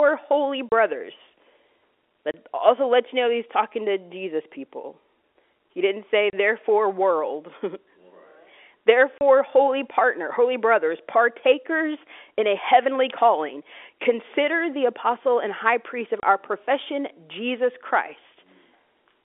holy brothers. That also lets you know he's talking to Jesus people. He didn't say, therefore, world. Therefore, holy partner, holy brothers, partakers in a heavenly calling, consider the apostle and high priest of our profession, Jesus Christ,